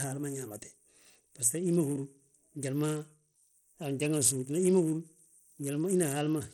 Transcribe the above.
Haala ma ñaamate. Baso hí ma húru njali ma anjanga sóotina, hi ma húri njali ma, hin Haala ma